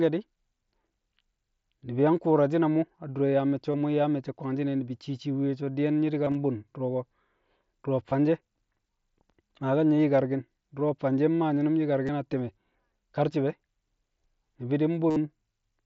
di̱, ni̱bi̱ yang ku̱u̱rashi̱ na mu̱ adure yaa me̱cce̱ mu̱ yaa me̱cce̱ kwangshi̱n e̱, ni̱bi̱ cii cii wuye so̱ di̱ye̱n nyi̱ di̱ ka nbu̱n du̱ro̱ ko̱, du̱ro̱ fanje̱. Maakẹl nye̱ yi̱karki̱n, du̱ro̱ fanje̱ mmaa nyi̱nu̱m yi̱karki̱n a ti̱mẹ karci̱b e̱. Ni̱bi̱ di̱ mbu̱n